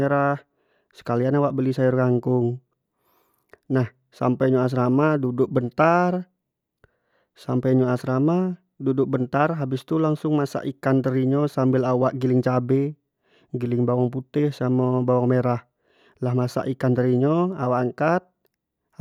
merah, sekalian wak beli sayur kangkong, nah sampai nyo asrama duduk bentar, sampai nyo asrama duduk bentar habis tu langsung masak ikan teri nyo sambal awak giling cabe, giling bawang putih, samo giling bawang merah, lah masak ikan teri nyo awak angkat,